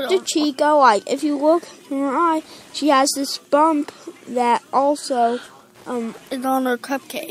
to Chica. Like if you look in her eye, she has this bump that also um is on her cupcake.